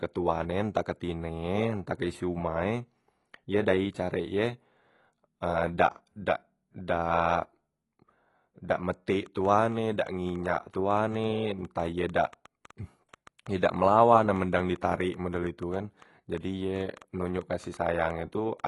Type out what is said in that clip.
ke tuan e, entah ke tine e, entah ke isi umah e, ye dari carek ye dak dak dak dak metik tuan e, dak nginyak tuan e, entah ye dak idak melawan amen dang ditarek model itu kan. Jadi ye nonyok kasih sayang e itu